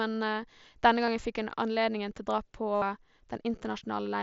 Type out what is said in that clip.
Men denne gangen fikk jeg nå anledningen til å dra på den internasjonale